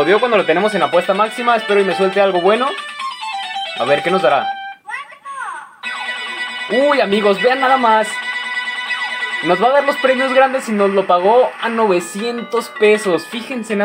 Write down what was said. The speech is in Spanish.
dio cuando lo tenemos en apuesta máxima. Espero y me suelte algo bueno. A ver, ¿qué nos dará? Uy, amigos, vean nada más. Nos va a dar los premios grandes y nos lo pagó a 900 pesos. Fíjense